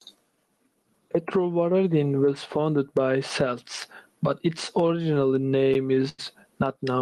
Petrovaradin was founded by Celts, but its original name is not